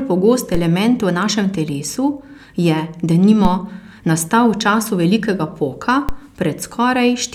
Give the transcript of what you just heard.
pogost element v našem telesu, je, denimo, nastal v času velikega poka pred skoraj